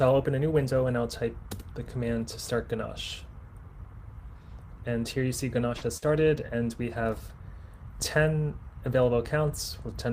I'll open a new window and I'll type the command to start Ganache. And here you see Ganache started, and we have 10 available accounts with 10